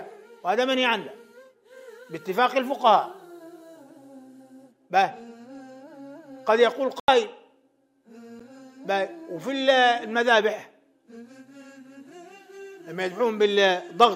وهذا منهي عنه باتفاق الفقهاء بقى قد يقول قائل بقى وفي المذابح لما يذبحون بالضغطة